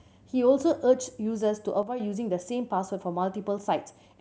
he also urged users to avoid using the same password for multiple sites